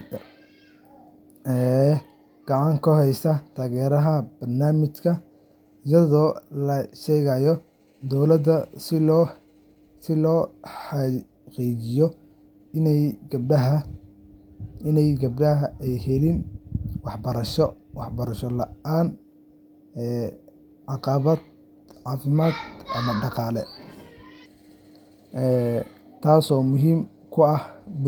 taageerada barnaamijka, iyagoo la shaqeeya dowladda si loo xaqiijiyo in gabdhaha ay helaan waxbarasho la’aan caqabad caafimaad ama dhaqaale. taso muhimu oo ah